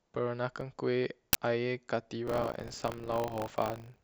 Peranakan Kueh Air Karthira and Sam Lau Hor Fun